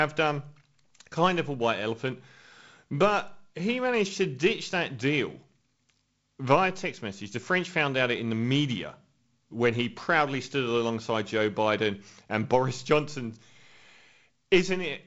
have done, kind of a white elephant. But he managed to ditch that deal via text message. The French found out it in the media when he proudly stood alongside Joe Biden and Boris Johnson isn't it